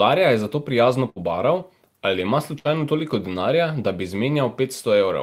je zato prijazno pobaral, ali ima slučajno toliko denarja, da bi zmenjal petsto evrov.